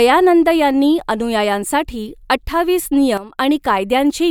दयानंद यांनी अनुयायांसाठी अठ्ठावीस नियम आणि कायद्यांची